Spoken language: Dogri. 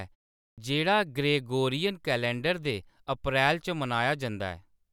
ऐ जेह्‌‌ड़ा ग्रेगोरियन कैलेंडर दे अप्रैल च मनाया जंदा ऐ।